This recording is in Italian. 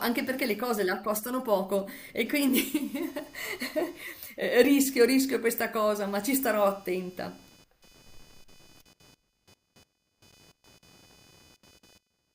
anche perché le cose là costano poco e quindi eh, rischio, rischio questa cosa, ma ci starò attenta.